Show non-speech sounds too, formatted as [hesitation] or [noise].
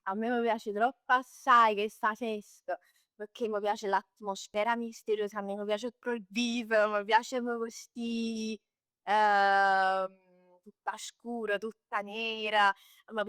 A me m' piace tropp assaje chesta fest, pecchè m' piace l'atmosfera misteriosa, a me m' piace 'o proibito, m' piace 'a m' vestì [hesitation] tutta scura, tutta nera.